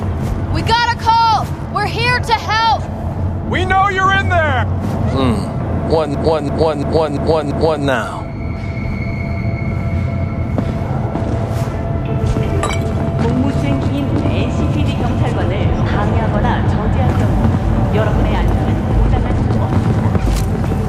now.